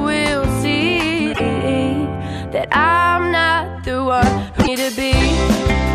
I'm not the one me to be.